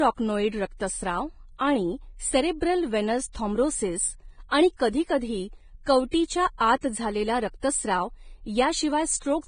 subarachnoid रक्तस्त्राव आणि cerebral venous thrombosis आणि कधीकधी कवटीच्या आत झालेला रक्तस्त्राव याशिवाय स्ट्रोकचे